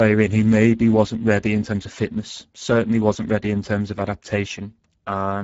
player in who maybe wasn't ready in terms of fitness, certainly wasn't ready in terms of adaptation. And